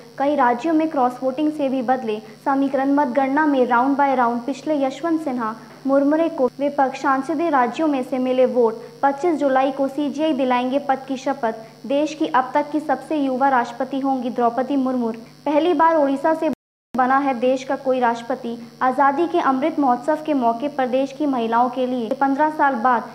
कई राज्यों में क्रॉस वोटिंग से भी बदले समीकरण मतगणना में राउंड बाय राउंड पिछले यशवंत सिन्हा मुरमुरे को विपक्ष सांसदीय राज्यों में से मिले वोट 25 जुलाई को सीजीआई दिलाएंगे पद की शपथ देश की अब तक की सबसे युवा राष्ट्रपति होंगी द्रौपदी मुर्मू पहली बार ओडिशा से बना है देश का कोई राष्ट्रपति आज़ादी के अमृत महोत्सव के मौके पर देश की महिलाओं के लिए 15 साल बाद